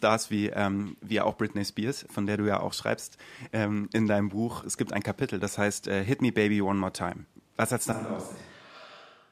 Stars wie, ähm, wie auch Britney Spears, von der du ja auch schreibst ähm, in deinem Buch. Es gibt ein Kapitel, das heißt äh, Hit Me Baby One More Time. Was hat es damit auf sich?